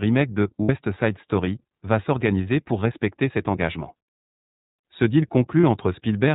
remake de West Side Story va s'organiser pour respecter cet engagement. Ce deal conclu entre Spielberg